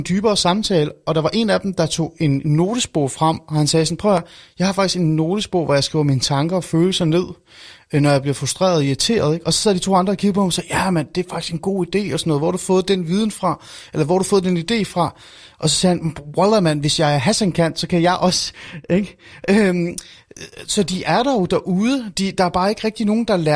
dybere samtale, og der var en af dem, der tog en notesbog frem, og han sagde sådan, prøv at, jeg har faktisk en notesbog, hvor jeg skriver mine tanker og følelser ned. Øh, når jeg bliver frustreret og irriteret. Ikke? Og så sad de to andre og kiggede på mig og sagde, ja mand, det er faktisk en god idé og sådan noget. Hvor har du fået den viden fra? Eller hvor har du fået den idé fra? Og så sagde han, Waller hvis jeg er Hassan kan, så kan jeg også. Ikke? Øhm, så de er der jo derude. De, der er bare ikke rigtig nogen, der lærer